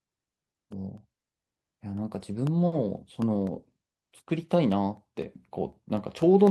うん。そういや、なんか自分も、その、作りたいなって、こう、なんかちょうどのも